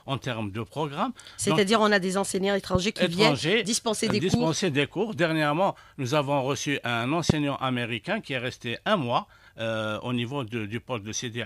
en termes de programmes. C'est-à-dire on a des enseignants étrangers qui viennent dispenser euh, des cours. Dispenser des cours. Dernièrement, nous avons reçu un enseignant américain qui est resté un mois euh, au niveau du poste de Sidi